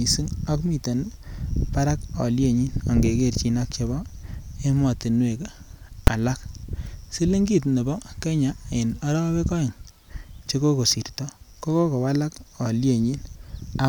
mising ak komiten barak alyenyi angekerchin ak chebo emotinwek alak silingit nebo Kenya en arawek oeng Che kokosirto kokowak alyenyi ak